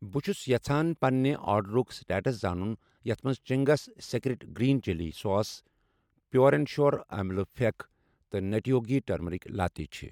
بہٕ چھس یژھان پننہِ آرڈرُک سٹیٹس زانُن یتھ مَنٛز Ching's Secret green chilli sauce Pure and Sure ٲملہٕ پھٮ۪کھ تہٕ نَٹی یوگی ٹٔرمٔرِک لاتے چھ ۔